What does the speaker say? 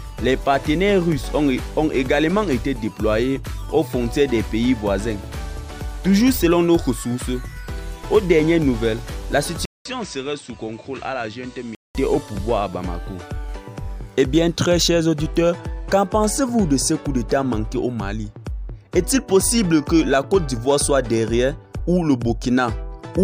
les partenaires russes ont, également été déployés aux frontières des pays voisins. Toujours selon nos ressources, aux dernières nouvelles, la situation serait sous contrôle à la junte militaire au pouvoir à Bamako. Eh bien, très chers auditeurs, qu'en pensez-vous de ce coup d'État manqué au Mali Est-il possible que la Côte d'Ivoire soit derrière, ou le Burkina,